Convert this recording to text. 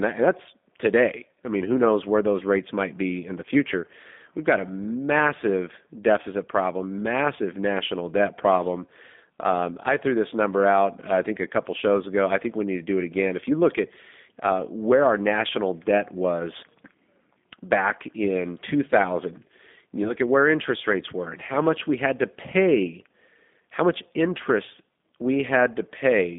that, and that's today. I mean, who knows where those rates might be in the future? We've got a massive deficit problem, massive national debt problem. Um, I threw this number out, uh, I think, a couple shows ago. I think we need to do it again. If you look at uh, where our national debt was back in 2000, you look at where interest rates were and how much we had to pay, how much interest we had to pay